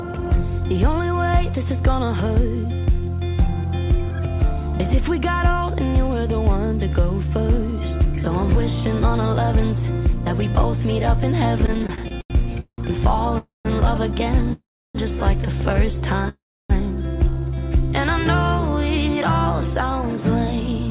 love again just like the first time And I know it all sounds